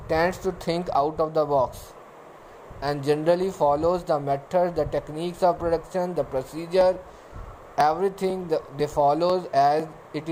tend to think out of the box and generally follows the methods, the techniques of production, the procedure, everything they follows as it